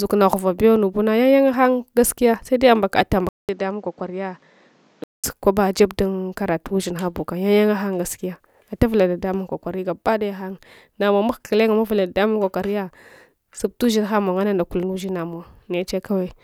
ndzkna ghvabew nubuna yangyanda hang gaskiya sede atabak ɗaɗdung kokwariya dots kwaba jeb dun karatu ushingha bukam yang yang hang gaskiya atuvula ɗaɗadung kokari gabadaya hang naming mahga guleng amuvula ɗaɗmung kokwariya sup tushingha mow nganne ndakul ndushina now nechiya kawai